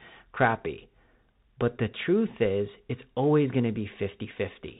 crappy. But the truth is, it's always going to be 50 50.